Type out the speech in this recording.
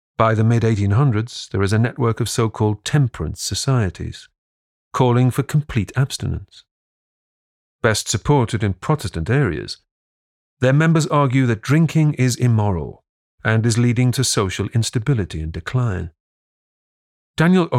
By the mid 1800s, there is a network of so called temperance societies, calling for complete abstinence. Best supported in Protestant areas, their members argue that drinking is immoral and is leading to social instability and decline. Daniel